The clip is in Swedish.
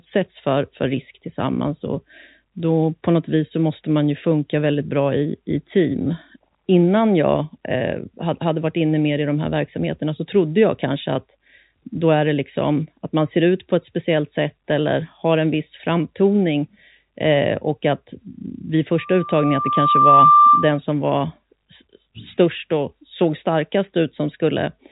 utsätts för, för risk tillsammans. Och då på något vis så måste man ju funka väldigt bra i, i team. Innan jag eh, hade varit inne mer i de här verksamheterna så trodde jag kanske att då är det liksom att man ser ut på ett speciellt sätt eller har en viss framtoning Eh, och att vid första uttagningen att det kanske var den som var störst och såg starkast ut som skulle,